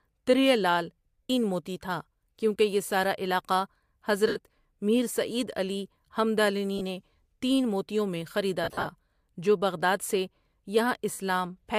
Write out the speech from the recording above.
ترٕیہ لال تین موتی تھا کیونکہ یہ سارا علاقہ حضرت میر سعید علی ہمدالنیؒ نے تین موتیوں میں خریدا تھا جو بغداد سے یہاں اسلام